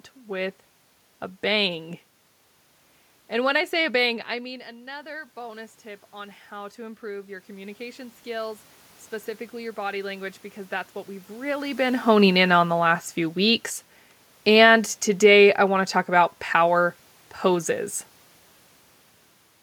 with a bang. And when I say a bang, I mean another bonus tip on how to improve your communication skills, specifically your body language, because that's what we've really been honing in on the last few weeks. And today I want to talk about power poses